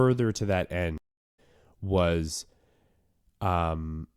further to that end was, um,